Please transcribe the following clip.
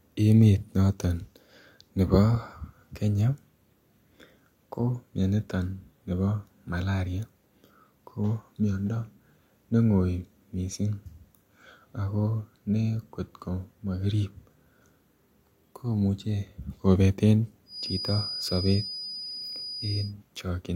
emet noton nebo kenya ko mioniton nebo malaria ko miondo nengoi missing ako ne kotko mokirib komuche kopeten chito sobet en chokinet,